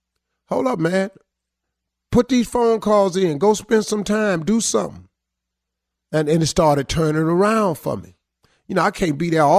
Hold up, man. Put these phone calls in. Go spend some time. Do something. And, and it started turning around for me you know, I can't be there all